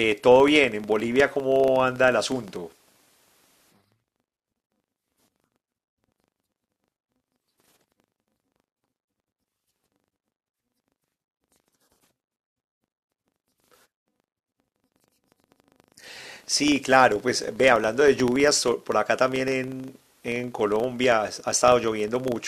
Eh, ¿todo bien? ¿En Bolivia cómo anda el asunto? Sí, claro, pues ve, hablando de lluvias, so- por acá también en, en Colombia ha ha estado lloviendo mucho